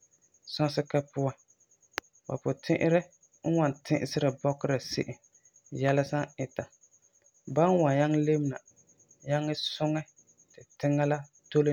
sɔsega puan, ba puti'irɛ n wan ti'isera bɔkera se'em yɛla san ita. Ba wan nyaŋɛ lebe na nyaŋɛ suŋɛ tiŋa tole